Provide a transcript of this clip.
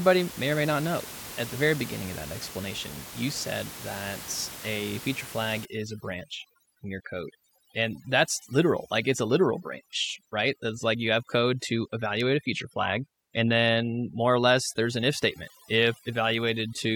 everybody may or may not know. At the very beginning of that explanation, you said that a feature flag is a branch in your code. And that's literal. Like it's a literal branch, right? It's like you have code to evaluate a feature flag. And then more or less, there's an if statement. If evaluated